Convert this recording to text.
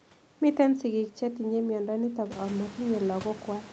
Miti sig'ik che tinyemindo nitok ama tinye lagok kwai